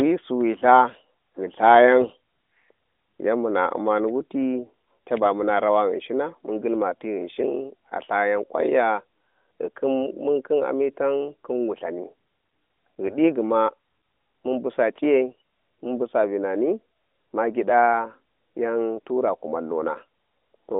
suwiltha ghi Itharyan yan muna u`ma ni wuti caba muna rawa Ghinshina mun ngilma te Ghinsbain a lthayan Kwanya ghi khin mun khin amitan khin wulthani ghidi gaa mun busa c'iyai mun busa vinani ma gida yan hura kumallon to